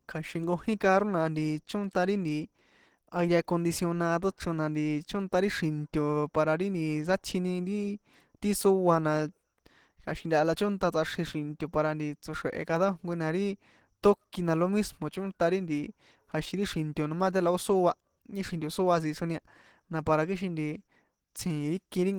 kja̱xin nkojin carro na chónta ri nti aire acondicionado chro na chónta ri xri̱nto̱ para ri sátsjini ri ti sóa na kja̱xin ntaha la chónta tsꞌaxrje xri̱nto̱ para nti tso̱xre̱he cada jnkoni na ri tókin na lo mismo chónta ri nti kja̱xin ri xri̱nto̱ noma táha la ó sóá xri̱nto̱ sóa tsixroni a na par ixi nti tsjìn ri iki ri